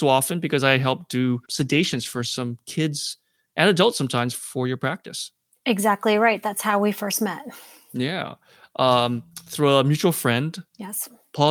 so often because I help do sedations for some kids and adults sometimes for your practice. Exactly right. That's how we first met. Yeah. Um, through a mutual friend. Yes. Paul